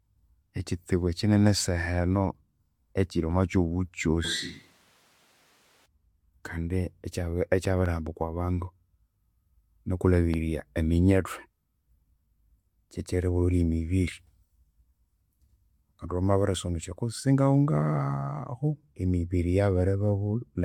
Ekyitsibu ekyinene esaha enu ekyiri omwakyihugho kyosi kandi ekya ekyabirihamba okwabandu nakulhabirirya eminyethu, kyekyeribulha emibiri. Abandu bamabirisoma esya course singahu ngahu, emibiri yabiribabulha.